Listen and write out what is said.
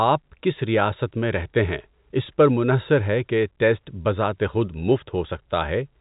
آپ کس ریاست میں رہتے ہیں اس پر منحصر ہے کہ ٹیسٹ بذات خود مفت ہو سکتا ہے